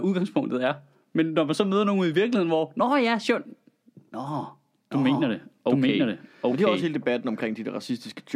udgangspunktet er. Men når man så møder nogen i virkeligheden, hvor, nå ja, sjovt. Nå, du mener det. Okay. Men det er også hele debatten omkring de der racistiske